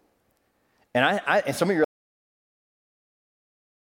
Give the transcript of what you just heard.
And, I, I, and some of you are